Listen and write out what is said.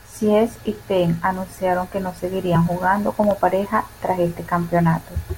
Hsieh y Peng anunciaron que no seguirían jugando como pareja tras este campeonato.